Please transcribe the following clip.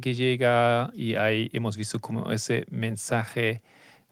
que llega y hay, hemos visto cómo ese mensaje